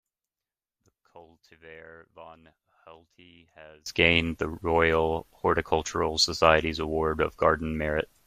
The cultivar 'Van-Houttei' has gained the Royal Horticultural Society's Award of Garden Merit.